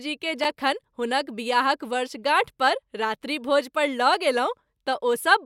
जखन हुनक बियाहक वर्षगांठ पर रात्रिभोज पर लऽ गेलहुँ तँ ओसब